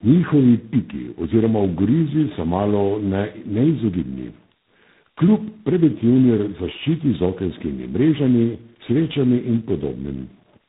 Njihovi piki oziroma ugrizi so malone neizogibni, kljub preventivni zaščiti z okenskimi mrežami, svečami in podobnim.